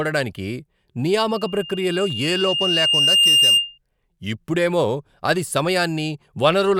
చూడడానికి నియామక ప్రక్రియలో ఏ లోపం లేకుండా చేసాం, ఇప్పుడేమో అది సమయాన్ని, వనరులను